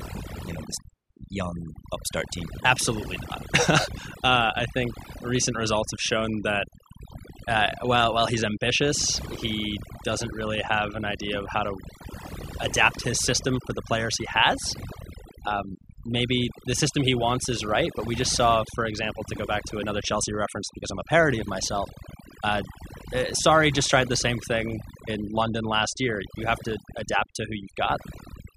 you know this young upstart team? Absolutely not. uh, I think recent results have shown that uh, while while he's ambitious, he doesn't really have an idea of how to adapt his system for the players he has. Um, maybe the system he wants is right, but we just saw, for example, to go back to another Chelsea reference because I'm a parody of myself. Uh, uh sorry, just tried the same thing in London last year. You have to adapt to who you've got,